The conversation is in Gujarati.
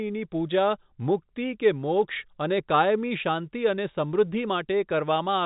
પૂજા મુક્તિ કે મોક્ષ અને કાયમી શાંતિ અને સમૃદ્ધિ માટે કરવામાં